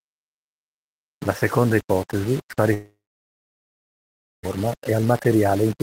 La seconda ipotesi fa forma e al materiale